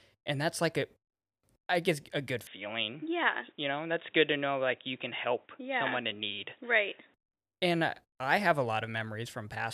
And that's like a I guess a good feeling. Yeah. You know, that's good to know like you can help yeah. someone in need. Right. And uh, I have a lot of memories from past